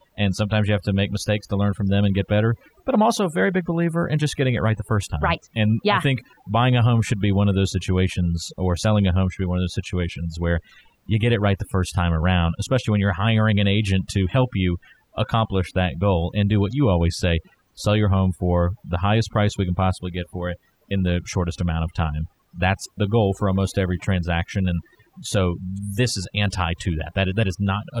and sometimes you have to make mistakes to learn from them and get better. But I'm also a very big believer in just getting it right the first time. Right. And yeah. I think buying a home should be one of those situations, or selling a home should be one of those situations where you get it right the first time around, especially when you're hiring an agent to help you accomplish that goal and do what you always say sell your home for the highest price we can possibly get for it in the shortest amount of time. That's the goal for almost every transaction. And so this is anti to that. That is, that is not